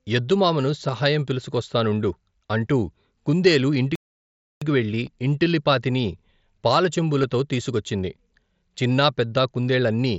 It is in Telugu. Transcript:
ఎద్దు మామను సహాయం పిలుసుకొస్తానుండు! అంటూ కుందేలు ఇంటికి వెళ్ళి ఇంటిల్లిపాతినీ పాలచెంబులతో తీసుకొచ్చింది. చిన్నా పెద్ద కుందేళ్ళన్నీ